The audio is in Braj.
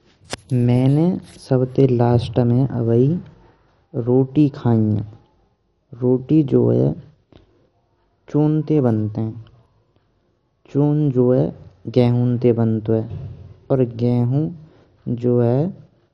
मैंने सबसे लास्ट में अबई रोटी खाईने, रोटी जो है चून्न ते बनतेई चून्न जो है गेहूं ते बनतु है और गेहूं जो है